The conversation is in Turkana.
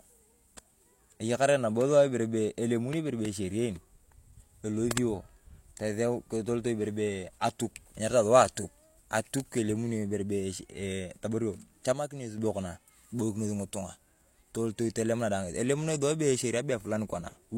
ibere bee elemunio ibere bee echeria een, elosio ibere bee atuuk m, atuuk elemunio ibere bee eeh etamario echamakina esubio konaa kibokinos ng’itung’a tolotoi tolemunae sua echeria bee fulani konaa